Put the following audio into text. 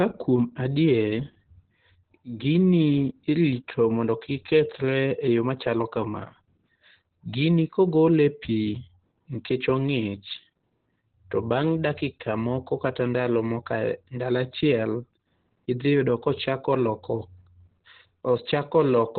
Ka kuom adier gini irito mondo kik kethre e yo machalo kama. Gini kogole e pi nikech ong'ich to bang' dakika kata ndalo moko ndalo achiel idhi yudo kochako loko